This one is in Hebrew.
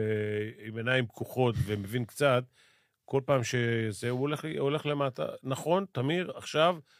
עם עיניים פקוחות ומבין קצת, כל פעם שזה, הוא הולך, הוא הולך למטה. נכון, תמיר עכשיו,